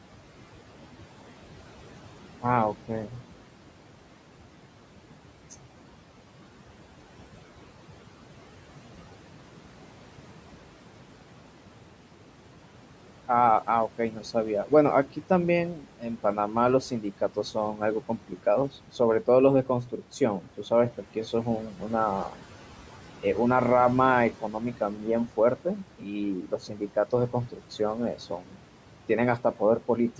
Ah, ok. Ah, ah, ok, no sabía. Bueno, aquí también en Panamá los sindicatos son algo complicados, sobre todo los de construcción. Tú sabes que aquí eso es un- una, eh, una rama económica bien fuerte y los sindicatos de construcción eh, son, tienen hasta poder político,